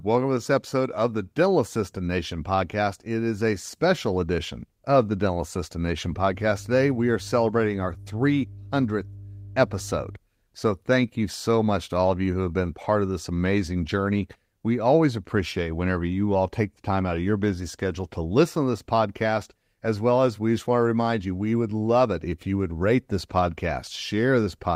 Welcome to this episode of the Dental Assistant Nation podcast. It is a special edition of the Dental Assistant Nation podcast. Today, we are celebrating our 300th episode. So, thank you so much to all of you who have been part of this amazing journey. We always appreciate whenever you all take the time out of your busy schedule to listen to this podcast, as well as we just want to remind you we would love it if you would rate this podcast, share this